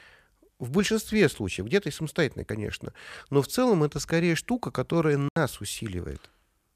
в большинстве случаев, где-то и самостоятельная, конечно, но в целом это скорее штука, которая нас усиливает.